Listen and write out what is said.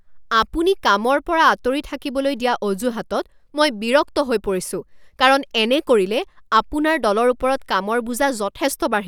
আপুনি কামৰ পৰা আঁতৰি থাকিবলৈ দিয়া অজুহাতত মই বিৰক্ত হৈ পৰিছোঁ কাৰণ এনে কৰিলে আপোনাৰ দলৰ ওপৰত কামৰ বোজা যথেষ্ট